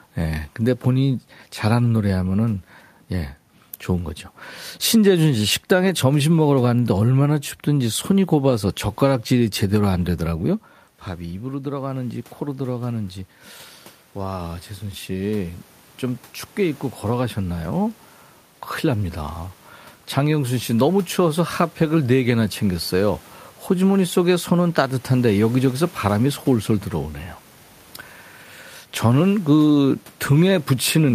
예. 근데 본인이 잘하는 노래 하면은, 예. 좋은 거죠. 신재준 씨, 식당에 점심 먹으러 갔는데 얼마나 춥든지 손이 곱아서 젓가락질이 제대로 안 되더라고요. 밥이 입으로 들어가는지 코로 들어가는지. 와, 재순 씨, 좀 춥게 입고 걸어가셨나요? 큰일 납니다. 장영순 씨, 너무 추워서 핫팩을 4개나 챙겼어요. 호주머니 속에 손은 따뜻한데 여기저기서 바람이 솔솔 들어오네요. 저는 그 등에 붙이는,